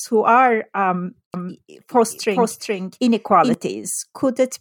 who are um, fostering inequalities could it